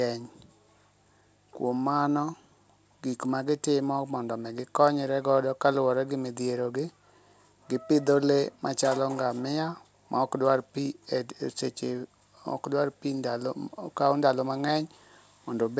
rieny. Kuom mano, gik magitimo mondo mi gikonyre godo kaluwore gi midhierogi, gipidho le machalo ngamia, maok dwar pi eseche maok dwar pi okawo ndalo mang'eny mondo